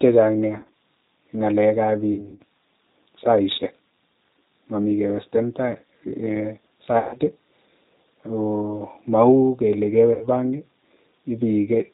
chechang nea eng ngalekab saishek, mami kewesten sait, ko mau kele bank ipitelel